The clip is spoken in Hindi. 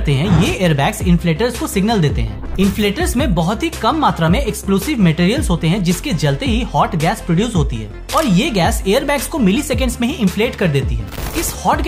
हैं ये एयरबैग्स इन्फ्लेटर्स को सिग्नल देते हैं इन्फ्लेटर्स में बहुत ही कम मात्रा में एक्सप्लोसिव मटेरियल्स होते हैं जिसके जलते ही हॉट गैस प्रोड्यूस होती है और ये गैस बैग्स को मिली में ही इन्फ्लेट कर देती है इस हॉट